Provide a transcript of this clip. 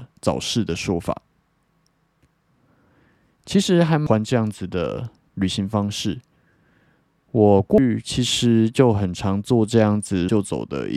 早逝的说法，其实还蛮欢这样子的旅行方式。我过去其实就很常做这样子就走的一